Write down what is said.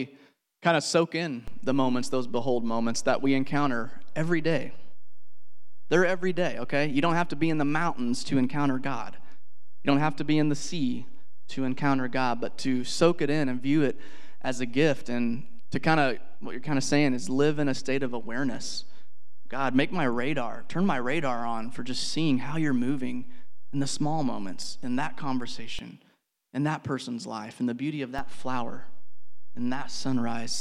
kind of soak in the moments, those behold moments that we encounter every day. They're every day, okay? You don't have to be in the mountains to encounter God. You don't have to be in the sea to encounter God, but to soak it in and view it as a gift and to kind of what you're kind of saying is live in a state of awareness. God, make my radar, turn my radar on for just seeing how you're moving in the small moments, in that conversation, in that person's life and the beauty of that flower and that sunrise,